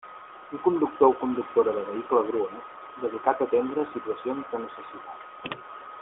Un conductor o conductora de vehicle grua, dedicat a atendre situacions de necessitat.